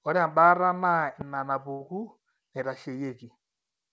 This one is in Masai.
Ore embaata naa inaapuku naitasheiki.